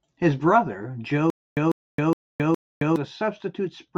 His brother, Jo a substitute